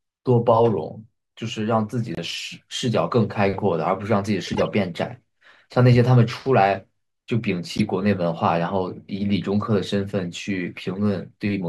多包容，就是让自己的视视角更开阔的，而不是让自己的视角变窄。像那些他们出来就摒弃国内文化，然后以理中客的身份去评论，对于某